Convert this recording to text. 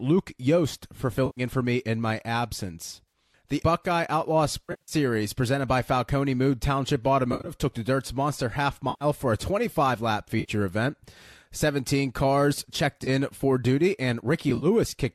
Luke Yost for filling in for me in my absence. The Buckeye Outlaw Sprint Series, presented by Falcone Moon Township Automotive, took the Dirt's Monster Half Mile for a 25 lap feature event. 17 cars checked in for duty, and Ricky Lewis kicked